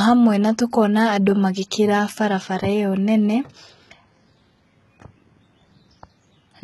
hamwe na tũkona andũ magĩkĩra barabara ĩyo nene,